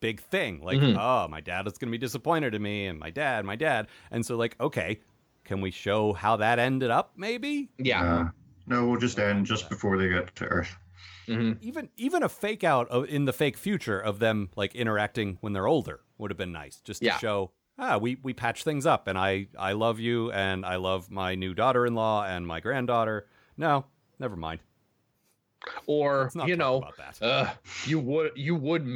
big thing, like mm-hmm. oh, my dad is going to be disappointed in me, and my dad, my dad, and so like okay, can we show how that ended up? Maybe yeah. Uh, no, we'll just end just before they get to Earth. Mm-hmm. Even even a fake out of, in the fake future of them like interacting when they're older would have been nice, just to yeah. show ah, we we patch things up, and I I love you, and I love my new daughter-in-law and my granddaughter. No, never mind. Or you know, uh, you would you would